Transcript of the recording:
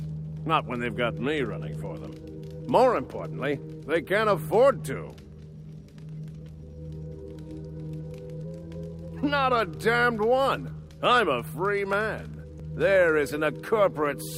Not when they've got me running for them. More importantly, they can't afford to. Not a damned one. I'm a free man. There isn't a corporate